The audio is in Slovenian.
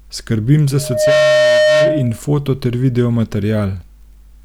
Skrbim za socialne medije in foto ter video material.